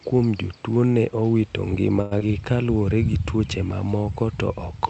kuom jotuo ne owito ngima gi kaluwore gi tuoche mamoko to ok